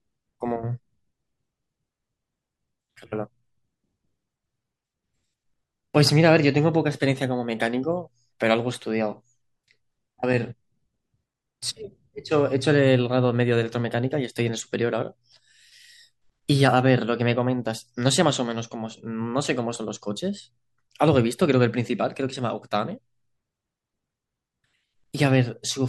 ¿Cómo? qué Pues mira, a ver, yo tengo poca experiencia como mecánico, pero algo he estudiado. A ver, sí, he hecho, he hecho el grado medio de electromecánica y estoy en el superior ahora. Y a ver, lo que me comentas, no sé más o menos cómo, s- no sé cómo son los coches. Algo he visto, creo que el principal, creo que se llama Octane. Y a ver, su